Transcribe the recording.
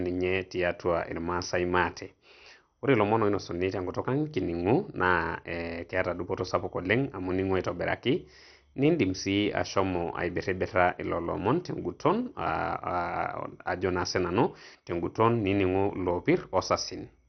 ninye tiatu irmaasai maate. Ore ilomon oinasuni tenkutuk ang' kining'u, na eh ekeeta dupoto sapuk oleng' amu ning'u aitobiraki, niidim sii ashomo aibirribirra lelo omon teguton ah ajo naa sinanu teguton nining'u iloopir o sasin.